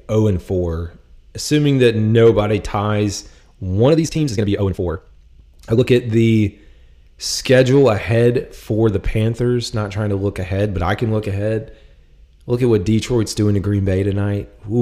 0 and 4. Assuming that nobody ties, one of these teams is going to be 0 and 4. I look at the schedule ahead for the Panthers, not trying to look ahead, but I can look ahead. Look at what Detroit's doing to Green Bay tonight.